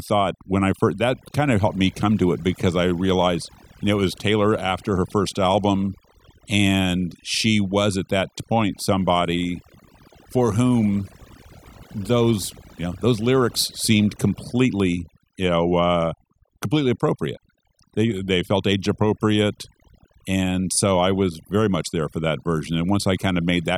thought when I first that kind of helped me come to it because I realized you know it was Taylor after her first album, and she was at that point somebody for whom those you know those lyrics seemed completely you know uh, completely appropriate they they felt age appropriate, and so I was very much there for that version. And once I kind of made that